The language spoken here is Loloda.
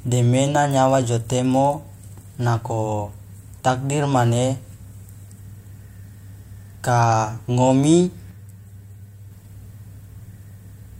demena nyawa jo temo nako takdir mane ka ngomi